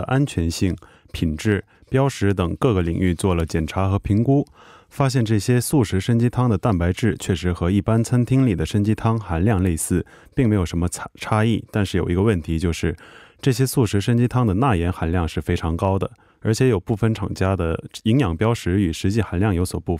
安全性、品质、标识等各个领域做了检查和评估，发现这些素食参鸡汤的蛋白质确实和一般餐厅里的参鸡汤含量类似，并没有什么差差异。但是有一个问题就是，这些素食参鸡汤的钠盐含量是非常高的。而且有部分厂家的营养标识与实际含量有所不